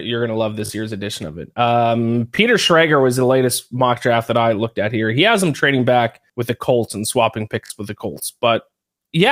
you're going to love this year's edition of it. Um, Peter Schrager was the latest mock draft that I looked at here. He has him trading back with the Colts and swapping picks with the Colts. But yeah,